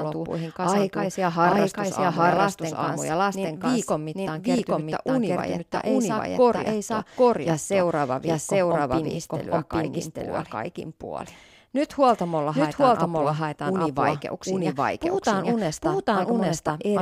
viikonloppuihin kasantuu aikaisia harrastusaamuja lasten kanssa, niin viikon mittaan kertynyttä univajetta ei saa korjattua. Ja seuraava viikko on pinnistelyä kaikin puolin. Nyt huoltamolla haetaan apua univaikeuksiin ja puhutaan unesta